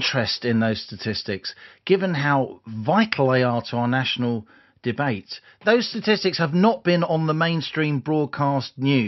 interest in those statistics, given how vital they are to our national debate, those statistics have not been on the mainstream broadcast